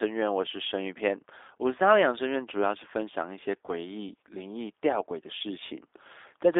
生院，我是生鱼片。五十三号养生院主要是分享一些诡异、灵异、吊诡的事情，在这